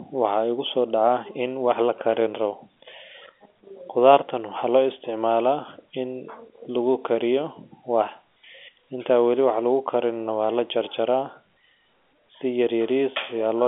waxaa igusoo dhacaa in wa la karin rabo ,qudaar tan waxaa loo isticmalaa in lagu kariyo wax ,intaan wali wax lagu karinin waa la jarjaraa ,si yaryariis ayaa loo